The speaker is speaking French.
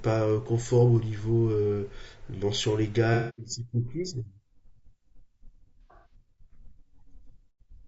pas euh, conforme au niveau euh, mention légale, politique cookies.